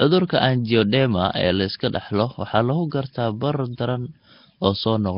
Cudurka anjioedema ee la iska dhaxlo waxaa lagu gartaa barar daran oo soo